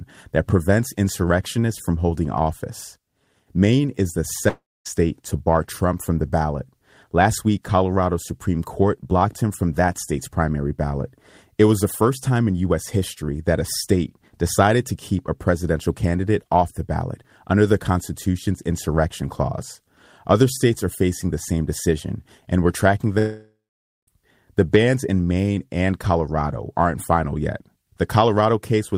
that prevents insurrectionists from holding office. Maine is the second state to bar Trump from the ballot. Last week, Colorado Supreme Court blocked him from that state's primary ballot. It was the first time in U.S. history that a state decided to keep a presidential candidate off the ballot under the Constitution's insurrection clause. Other states are facing the same decision, and we're tracking The bans in Maine and Colorado aren't final yet. The Colorado case was